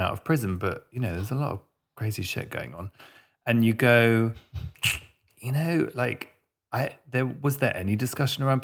out of prison, but you know there's a lot of crazy shit going on and you go, you know, like I there was there any discussion around